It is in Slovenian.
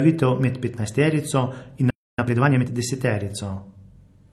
uveljavitev med petnajsterico in napredovanje med deseterico.